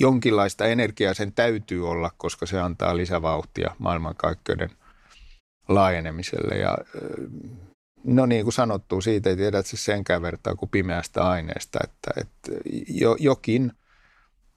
jonkinlaista energiaa sen täytyy olla, koska se antaa lisävauhtia maailmankaikkeuden laajenemiselle. Ja, no niin kuin sanottu, siitä ei tiedä se senkään vertaa kuin pimeästä aineesta, että, että jo, jokin